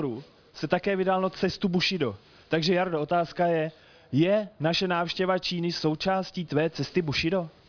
vzoru, se také vydal na cestu Bushido. Takže Jardo, otázka je, je naše návštěva Číny součástí tvé cesty Bushido?